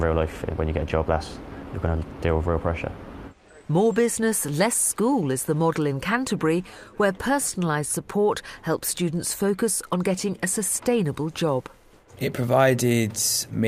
real life, when you get a job, that's, you're going to deal with real pressure. More business, less school is the model in Canterbury, where personalised support helps students focus on getting a sustainable job. It provided me